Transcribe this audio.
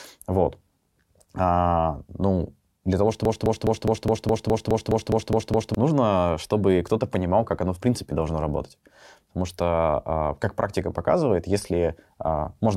Вот. А, ну, для того, чтобы нужно, чтобы кто-то понимал, как оно в принципе должно работать. Потому что, а, как практика показывает, если а,